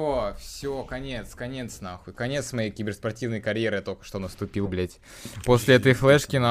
все, все, конец, конец, нахуй. Конец моей киберспортивной карьеры только что наступил, блядь. После этой флешки,